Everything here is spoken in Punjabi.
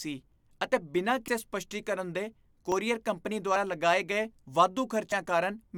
ਸੀ, ਅਤੇ ਬਿਨਾਂ ਕਿਸੇ ਸਪੱਸ਼ਟੀਕਰਨ ਦੇ ਕੋਰੀਅਰ ਕੰਪਨੀ ਦੁਆਰਾ ਲਗਾਏ ਗਏ ਵਾਧੂ ਖਰਚਿਆਂ ਕਾਰਨ